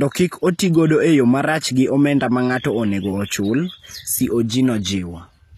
kik otigodo e yo marach gi omenda ma ng�ato onego ochul,� CoG nojiwo.